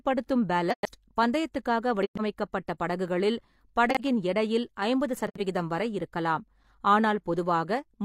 நிலைப்படுத்தும் ballast, பந்தயத்துக்காக வடிவமைக்கப்பட்ட படகுகளில், படகின் எடையில் ஐம்பது சதவிகிதம் வரை இருக்கலாம், ஆனால் பொதுவாக